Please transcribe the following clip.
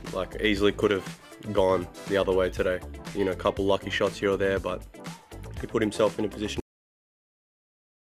Like, easily could have gone the other way today. You know, a couple lucky shots here or there, but he put himself in a position